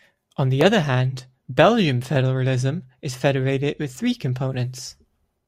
On the other hand, Belgian federalism is federated with three components.